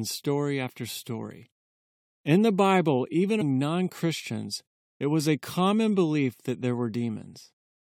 story after story. In the Bible, even among non Christians, it was a common belief that there were demons.